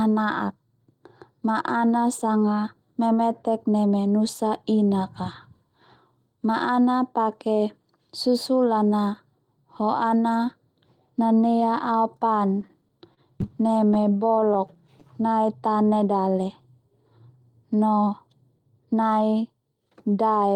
nana'ak ma ana sanga memetek neme nusa inak a, ma ana pake sasulan ho ana nanea aopan neme bolok nai tane dale no nai dae